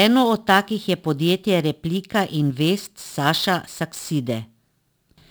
Eno od takih je podjetje Replika Invest Saša Sakside.